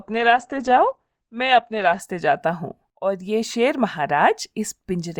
अपने रास्ते जाओ मैं अपने रास्ते जाता हूँ और ये शेर महाराज इस पिंजरे